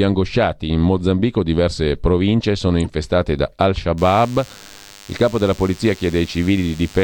angosciati. In Mozambico diverse province sono infestate da Al-Shabaab. Il capo della polizia chiede ai civili di